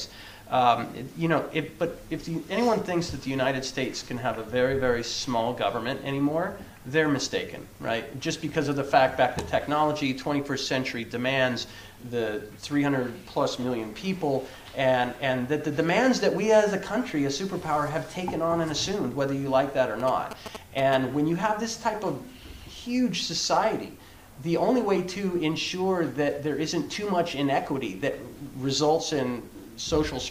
Um, it, you know, but if the, anyone thinks that the United States can have a very, very small government anymore, they're mistaken, right? Just because of the fact back to technology, 21st century demands, the 300 plus million people, and, and the demands that we as a country, a superpower, have taken on and assumed, whether you like that or not. And when you have this type of huge society, the only way to ensure that there isn't too much inequity that results in social